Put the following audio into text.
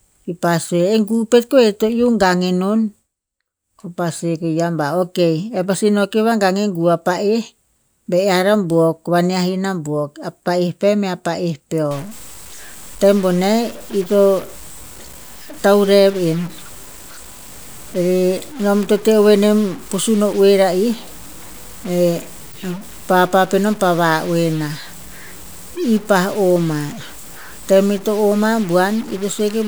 Kipa sue e gu pet kove to iuh gang enon, ko pa sue ya ba ok, e pasi no ke va gang e gu a pa'eh ba ear a buok vane him a buok a pa'eh pe mea pa'eh peo. Tem boneh ito taurev en, ere nom to teh ovoe nem pusuno oer a i. Eh papa penom pa va oeh na, i pa o ma. Tem ito o ma buan ito sue ke